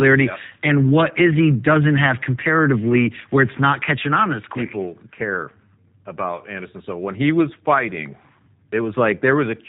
yeah. and what Izzy doesn't have comparatively where it's not catching on as quick. People care about Anderson Silva. When he was fighting – it was like there was a